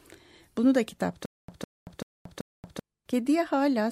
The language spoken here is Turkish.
Bunu da kitaptan Kediye hala